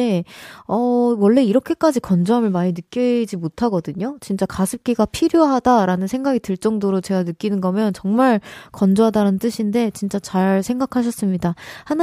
어, 원래 이렇게까지 건조함을 많이 느끼지 못하거든요. 진짜 가습기가 필요하다라는 생각이 들 정도로 제가 느끼는 거면 정말 건조하다는 뜻인데, 진짜 잘 생각하셨습니다.